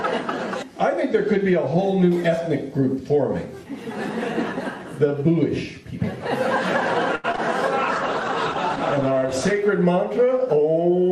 there could be a whole new ethnic group forming. The Buish people. and our sacred mantra, Om